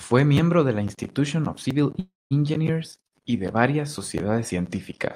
Fue miembro de la Institution of Civil Engineers y de varias sociedades científicas.